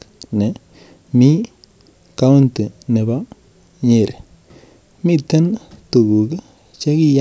nemi county nebo Nyeri miten tuguk chekiyaa